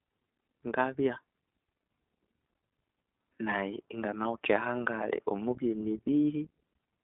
ngabya naghee inganawithe ahangali omubyemiri